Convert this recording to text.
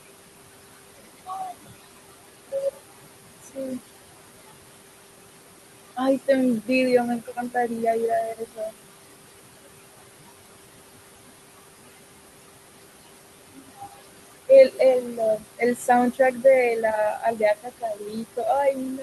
Oh. Sí. Ay, te envidio, me encantaría ir a eso. No. El, el, um, el soundtrack de la aldea Cacarico. Ay, no.